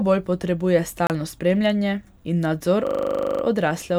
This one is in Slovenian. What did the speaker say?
bolj potrebuje stalno spremljanje in nadzor odrasle